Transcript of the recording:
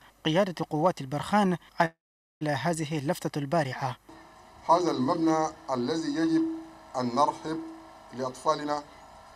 قيادة قوات البرخان على هذه اللفتة البارعة هذا المبنى الذي يجب أن نرحب لأطفالنا